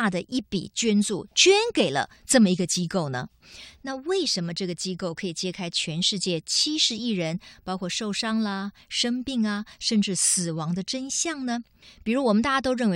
的一笔捐助捐给了这么一个机构呢？那为什么这个机构可以揭开全世界七十亿人，包括受伤啦、生病啊，甚至死亡的真相呢？比如我们大家都认为